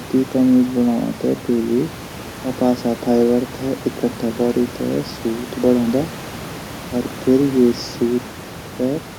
कमीज बणोनो थै कपास फाइबर थै इक्ट्ठा कौरी थै सूट बणोदा। फिर ये सूती थै